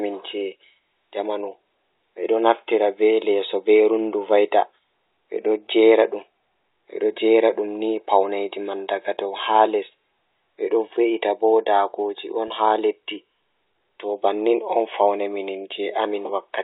waawataa waɗtude njiddude e soɓɓi, nde o waɗataa njiddude e dow leñol ngal. Jokkondir vacuum e jaɓɓude waɗde nafoore he ƴettude e ngal toowde ko ɓuri. Ko e nguurndam heɓa ngam fiyaangu, miɗo waɗataa